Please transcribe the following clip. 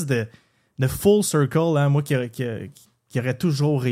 de, full circle. Hein. Moi qui, aurais toujours rêvé